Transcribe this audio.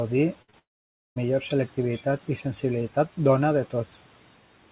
millor selectivitat i sensibilitat dóna de tots.